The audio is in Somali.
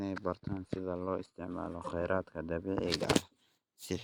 ay bartaan sida loo isticmaalo khayraadka dabiiciga ah si